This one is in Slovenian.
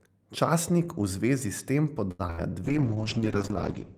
Časnik v zvezi s tem podaja dve možni razlagi.